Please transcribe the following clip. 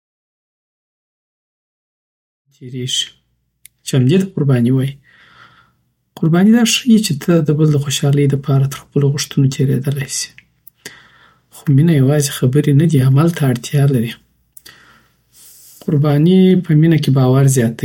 سی نو دخپلوغوښتنوتیریږی چی همدی ته قربانی وایی قرباني دا ښيي چې ته د بل د خوشحالۍ لپاره ترخپلوغوښتنو تیریدلای سی خومینه یوازې خبرې نه دي، عمل ته اړتیا لري. قرباني په مینه کی باور زیاتوي.